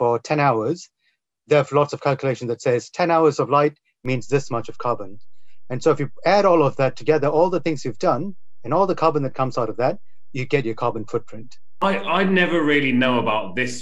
for 10 hours, there are lots of calculations that says 10 hours of light means this much of carbon. And so if you add all of that together, all the things you've done and all the carbon that comes out of that, you get your carbon footprint. I, I never really know about this